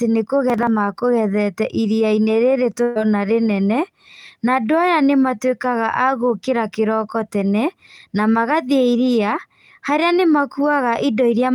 nĩkũgetha makũgethete iria-inĩ rĩrĩ tũrona rĩnene, na andũ aya nĩmatuĩkaga agũkĩra kĩroko tene, namagathiĩ iria, harĩa nĩmakuaga indo iria